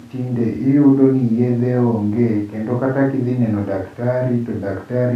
tinde iyudo ni yethe onge kendo kata ka idhi neno daktari to daktari